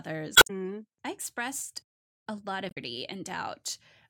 other's. Mm-hmm. I expressed a lot of insecurity and doubt